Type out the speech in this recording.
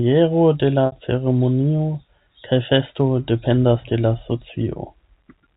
maniero de la ceremonio kaj festo dependas de la socio.